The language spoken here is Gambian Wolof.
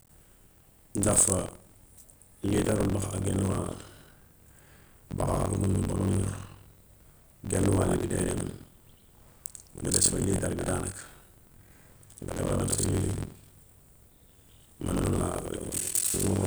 daf fa liitaru ndox ak gennu waal baxal ko noonu bam ñor genn waalu bi day dem, mu des fa liitar bi daanak. Nga door a def say lejum, man noon laa koy toggee paska duma